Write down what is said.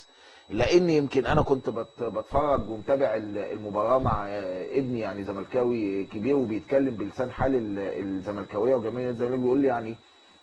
لان يمكن انا كنت بتفرج ومتابع المباراه مع ابني يعني زملكاوي كبير وبيتكلم بلسان حال الزملكاويه وجماهير الزمالك بيقول لي يعني